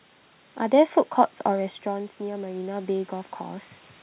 are there food courts or restaurants near Marina Bay Golf Course